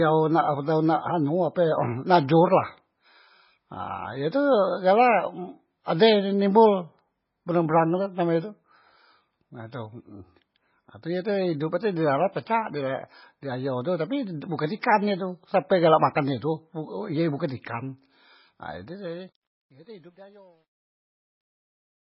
nak atau nak anu ape najur lah, ha ye tu galak ade ye tu nembol berang- berang tu name e tu nah tu heeh nah tu ye tu edop e tu di darat pacak di ayo tu tapi bukan ikan ye tu sape galak makan ye tu e ye bukan ikan, nah itu jadi ye edop di ayo tapi di darat